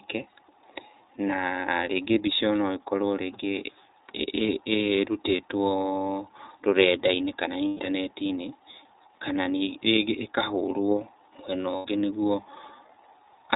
na rĩngĩ mbica ĩyo no ĩkorwo rĩngĩ ĩrutĩtwo rũrenda-inĩ kana intaneti-inĩ kana rĩngĩ ĩkahũrwo mwena ũngĩ, nĩguo